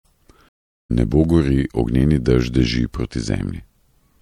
Nebo gori, ognjeni dež deži proti zemlji.